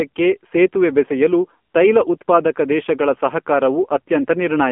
ಸೇತುವೆ ಬೆಸೆಯಲು ತೈಲಉತ್ಪಾದಕ ದೇಶಗಳ ಸಹಕಾರವು ಅತ್ಯಂತ ನಿರ್ಣಾಯಕ.